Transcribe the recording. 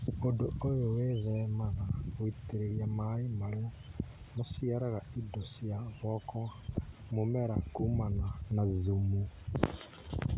ũndũ ũyũ wĩthemaga gũitĩrĩria maĩ marĩa maciaraga indo cia gwaka mũmera kumana na thumu